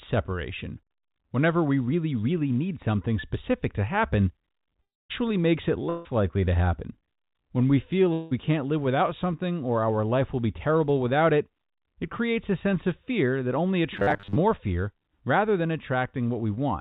separation. Whenever we really, really need something specific to happen, actually makes it less likely to happen. When we feel we can't live without something or our life will be terrible without it, it creates a sense of fear that only attracts more fear rather than attracting what we want.